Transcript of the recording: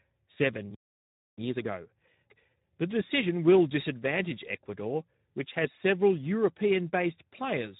seven years ago. The decision will disadvantage Ecuador, which has several European based players